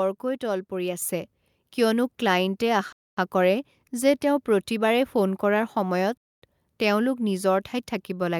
বৰকৈ তল পৰি আছে কিয়নো ক্লাইণ্টে আশা কৰে যে তেওঁ প্ৰতিবাৰে ফোন কৰাৰ সময়ত তেওঁলোক নিজৰ ঠাইত থাকিব